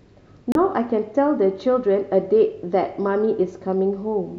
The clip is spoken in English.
now I can tell the children a date that mummy is coming home